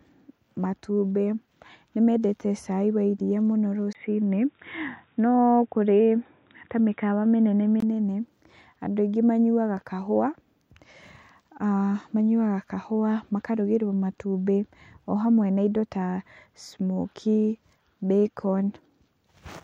matũmbĩ, nĩ mendete cai wa iria mũno rũci-inĩ. No kũrĩ ta mĩkawa mĩnene mĩnene, andũ aingĩ manyuaga kahũa, manyuaga kahũa, makarugĩrwo matumbĩ o hamwe na indo ta smokie, bacon...